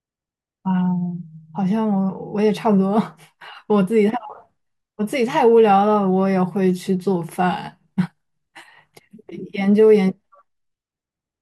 啊，好像我我也差不多，我自己太我自己太无聊了，我也会去做饭，研究研